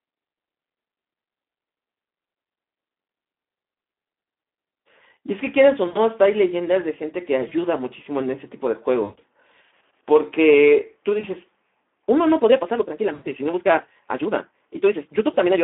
Y es que quieras o no, hasta hay leyendas de gente que ayuda muchísimo en ese tipo de juegos. Porque tú dices, uno no podría pasarlo tranquilamente si no busca ayuda. Y tú dices, YouTube también ha ayudado